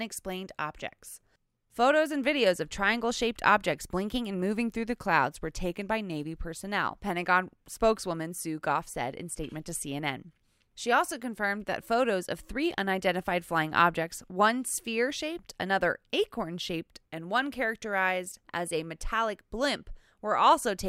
unexplained objects. Photos and videos of triangle shaped objects blinking and moving through the clouds were taken by Navy personnel, Pentagon spokeswoman Sue Goff said in statement to CNN. She also confirmed that photos of three unidentified flying objects, one sphere shaped, another acorn shaped, and one characterized as a metallic blimp, were also